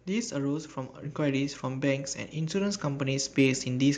these arose from inquiries from banks and insurance companies based in these